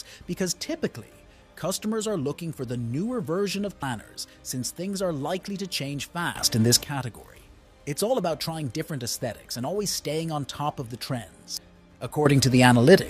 because typically, customers are looking for the newer version of planners since things are likely to change fast in this category. It's all about trying different aesthetics and always staying on top of the trends. According to the analytics,